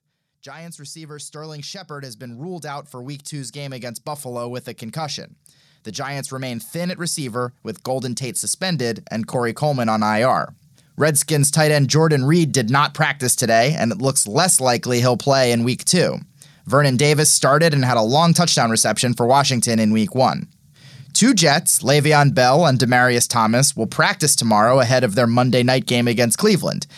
Giants receiver Sterling Shepard has been ruled out for Week 2's game against Buffalo with a concussion. The Giants remain thin at receiver, with Golden Tate suspended and Corey Coleman on IR. Redskins tight end Jordan Reed did not practice today, and it looks less likely he'll play in Week 2. Vernon Davis started and had a long touchdown reception for Washington in Week 1. Two Jets, Le'Veon Bell and Demaryius Thomas, will practice tomorrow ahead of their Monday night game against Cleveland.